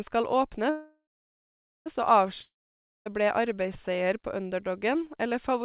skal åpnes, og avsløre det ble arbeidsseier på underdogen , eller